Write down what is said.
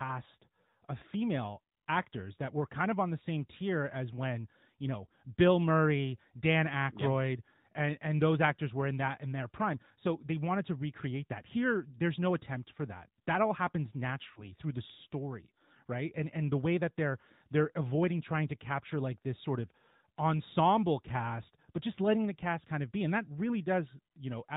cast of female." Actors that were kind of on the same tier as when you know Bill Murray, Dan Aykroyd, yeah. and and those actors were in that in their prime. So they wanted to recreate that. Here, there's no attempt for that. That all happens naturally through the story, right? And and the way that they're they're avoiding trying to capture like this sort of ensemble cast, but just letting the cast kind of be. And that really does, you know,